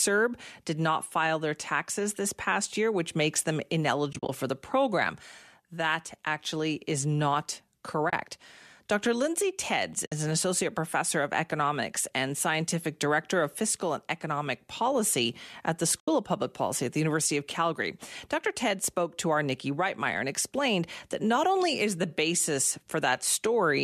CERB did not file their taxes this past year, which makes them ineligible for the program. That actually is not correct. Dr. Lindsay Tedds is an associate professor of economics and scientific director of fiscal and economic policy at the School of Public Policy at the University of Calgary. Dr. Tedds spoke to our Nikki Reitmeyer and explained that not only is the basis for that story